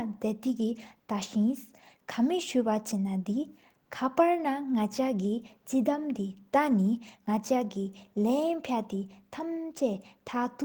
ཏསི་ཀམི་སུབ༹་ཆེ་ན་ཁཔར་ན་ནགཆ་གི། ཆེདམ་དི་ཏཀ་ནེ་ནགཆ་གི་ལམ་ཕ༹ཏེ་གི།